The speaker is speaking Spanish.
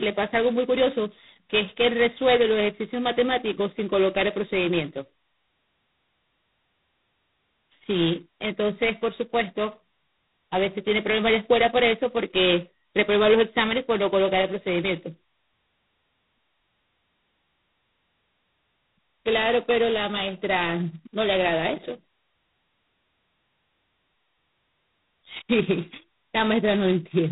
le pasa algo muy curioso, que es que él resuelve los ejercicios matemáticos sin colocar el procedimiento. Sí, entonces, por supuesto, a veces tiene problemas la escuela por eso, porque reprueba los exámenes por no colocar el procedimiento. Claro, pero la maestra no le agrada eso. Sí, la maestra no lo entiende.